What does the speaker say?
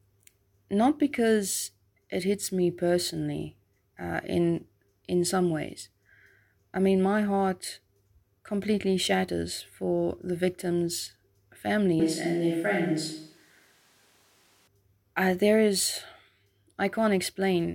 not because it hits me personally, uh, in in some ways. I mean, my heart completely shatters for the victims' families and their friends I, uh, there is, I can't explain